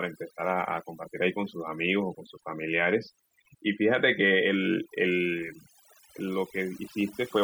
empezar a a compartir ahí con sus amigos o con sus familiares. Y fíjate que el, el, lo que hiciste fue